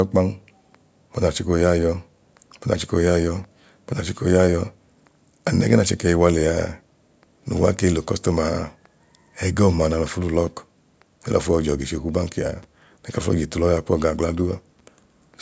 j'ọkpan m'ọda achiko yaa yọọ m'ọda achiko yaa yọọ m'ọda achiko yaa yọọ an ẹgẹ n'achẹ kei wa lẹaa nuwa kei l'ukọstọmaa ẹgọọma naa lọfu l'ulọk ne lọfu yọi juwọ gicho k'ubankia, elọfu yọi l'ije t'ulọya kuwọ gaa gla duu.